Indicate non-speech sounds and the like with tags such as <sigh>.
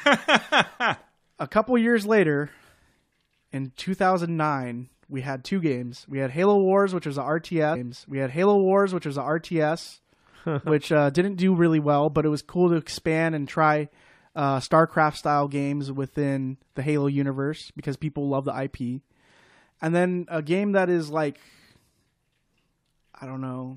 a couple years later, in 2009, we had two games. We had Halo Wars, which was a RTS, <laughs> which uh, didn't do really well, but it was cool to expand and try uh, StarCraft style games within the Halo universe because people love the IP. And then a game that is like, I don't know,